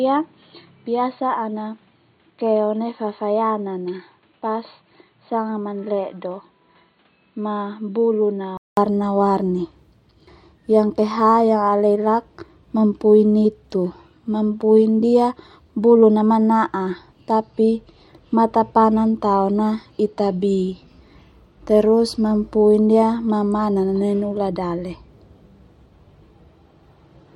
biasa ana keo nai fafain a pas Sanga manledo ma buluna warna-warni. Yang ke ha yang au alelak mampui nitu, mampui ndia buluna mana'a tapi matapanan Tao na Ita bi terus mampui ndia ma mamanan nai nula dale.